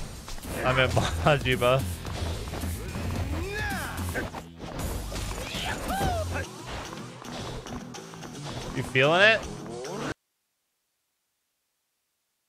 I'm at Majima. You feeling it?